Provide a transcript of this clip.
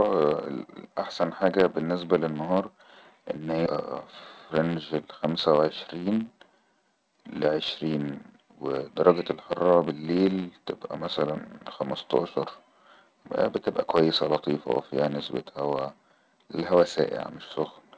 احسن حاجة بالنسبة للنهار انها تبقى في رنج الخمسه وعشرين الى عشرين ودرجة الحرارة بالليل تبقى مثلا خمستاشر بيبقى كويسة لطيفة في نسمه هوا الهوا بيبقا سائع مش سخن